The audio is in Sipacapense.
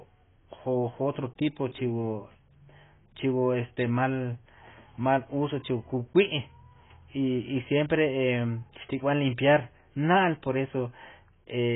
jo otro tipo de chimal uso chu wukwi' i siempre e xtikb'an limpiar na'l por eso